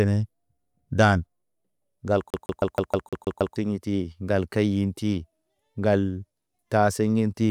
tene, dan ŋgal kɔsɔ inti, ŋgal kay inti. Ŋgal ta sey ɲəti,